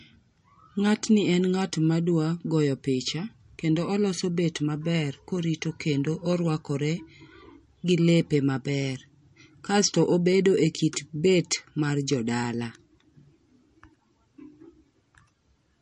Ng'atni en ng'at madwa goyo picha kendo oloso bet maber korito kendo koruakore gi lepe maber. Kasto obedo ekit bet mar jodala.